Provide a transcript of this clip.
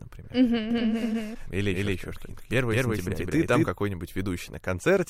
например. mm-hmm, или еще что-нибудь, какие 1 сентября, и ты там какой-нибудь ведущий на концерте,